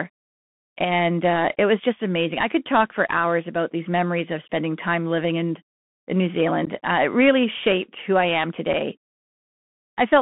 And uh, it was just amazing. I could talk for hours about these memories of spending time living in, in New Zealand. Uh, it really shaped who I am today. I felt